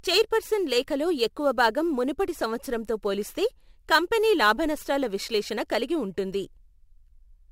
Chairperson లేఖలో ఎక్కువ భాగం మునుపటి సంవత్సరంతో పోలిస్తే కంపెనీ లాభ నష్టాల విశ్లేషణ కలిగి ఉంటుంది.